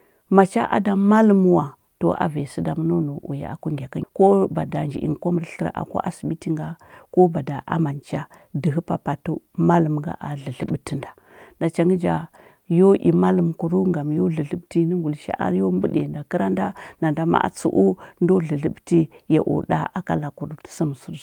macha ada maləm wa to a vanya səɗa məno nau uya aku nggakə ko bada njingə kwa mərə tlərə aki ashibiti nga, ko bada amani cha dəhə papatu, maləm ngə a dlədləbətənda nachangə ja, yoi malənkuru ngam yo dlədləbətəmyi nə ngulisha’a yo mɓədiya nda kəra nda, nanda ma’a tsə’u ndo dlədləbati ya o da ka lakur səmə sər